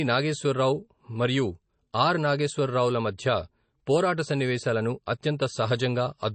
నాగేశ్వర్ రావ్ మరియు ఆర్.నాగేశ్వర్ రావ్ ల మధ్య పోరాట సన్నివేశాలను అత్యంత సహజంగా